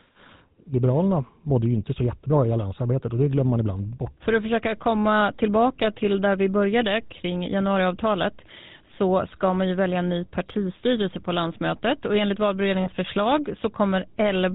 Liberalerna mådde ju inte så jättebra i alliansarbetet och det glömmer man ibland bort. För att försöka komma tillbaka till där vi började kring januariavtalet så ska man ju välja en ny partistyrelse på landsmötet och enligt valberedningens förslag så kommer 11